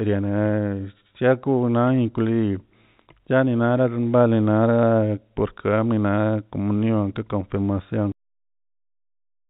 eriene chiabko ina ibib chianinara nara por kaminar komunio ke confirmacionke bibil